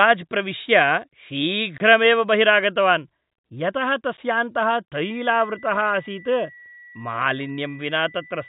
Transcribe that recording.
Garage प्रविष्य, शीघ्रमेव बहिरागतवान्। यतः तस्यान्तः तैलावृतः आसीत्, मालिन्यं विना तत्र